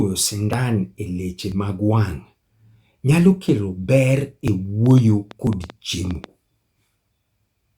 chuoyo sindan e leche mag wang' nyalo kelo ber e wuoyo kod chiemo